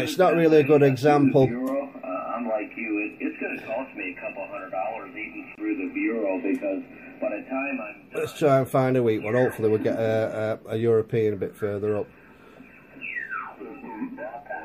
it's not really a good example. uh, I'm like you. It, it's going to cost me a couple hundred dollars even through the bureau because by the time I'm. Done, Let's try and find a week one. Hopefully, we'll get a, a, a European a bit further up.